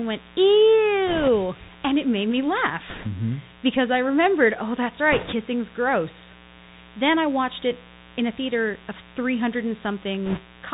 went, ew. And it made me laugh mm-hmm. because I remembered, oh, that's right, kissing's gross. Then I watched it in a theater of 300 and something